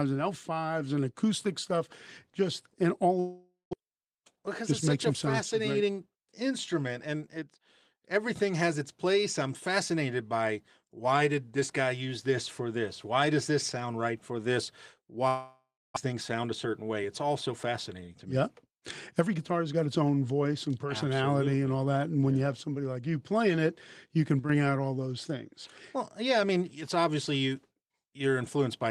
and L5s and acoustic stuff, just and all Because it's such a fascinating great. instrument, and it's everything has its place. I'm fascinated by why did this guy use this for this? Why does this sound right for this? Why things sound a certain way? It's all so fascinating to me. Yeah. Every guitar's got its own voice and personality Absolutely. and all that. And when yeah. you have somebody like you playing it, you can bring out all those things. Well, yeah, I mean, it's obviously you you're influenced